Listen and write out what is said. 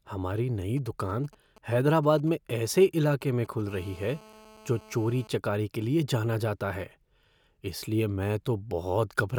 हमारी नई दुकान हैदराबाद में ऐसे इलाके में खुल रही है जो चोरी चकारी के लिए जाना जाता है। इस लिए मैं तो बहुत घबरा